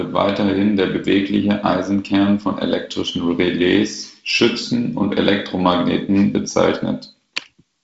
wird weiterhin der bewegliche Eisenkern von elektrischen Relais, Schützen und Elektromagneten bezeichnet.